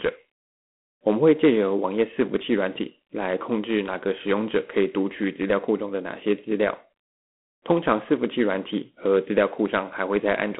者。我们会借由网页伺服器软体来控制哪个使用者可以读取资料库中的哪些资料。通常，伺服器软体和资料库上还会再安